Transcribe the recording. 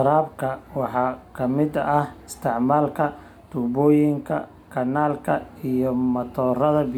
Waraabka waxaa ka mid ah isticmaalka tubooyinka, kanaalka, iyo matoorada